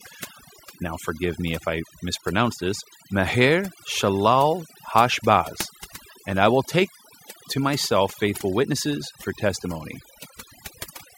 Now, forgive me if I mispronounce this Meher Shalal Hashbaz, and I will take to myself faithful witnesses for testimony.